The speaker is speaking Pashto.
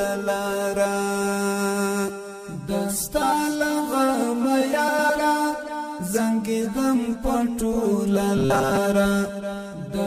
لارا دستا لغم یارا زنګ دم پټول لارا